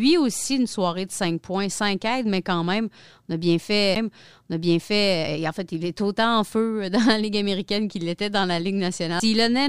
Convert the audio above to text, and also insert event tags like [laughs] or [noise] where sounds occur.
aussi, une soirée de cinq points, cinq aides, mais quand même, on a bien fait. Euh, et en fait, il est autant en feu [laughs] dans la Ligue américaine qu'il l'était dans la Ligue nationale Yessi Lonen